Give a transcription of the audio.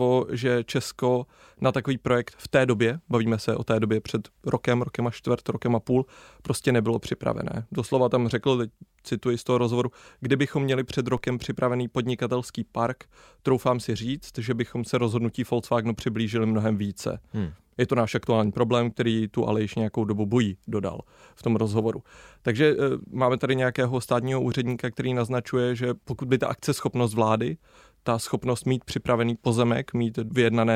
že Česko na takový projekt v té době, bavíme se o té době před rokem, rokem a čtvrt, rokem a půl, prostě nebylo připravené. Doslova tam řekl, teď cituji z toho rozhovoru, kdybychom měli před rokem připravený podnikatelský park, troufám si říct, že bychom se rozhodnutí Volkswagenu přiblížili mnohem více. Hmm. Je to náš aktuální problém, který tu ale již nějakou dobu bojí, dodal v tom rozhovoru. Takže e, máme tady nějakého státního úředníka, který naznačuje, že pokud by ta schopnost vlády ta schopnost mít připravený pozemek, mít vyjednané